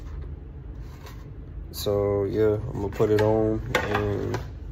So yeah, I'm gonna put it on and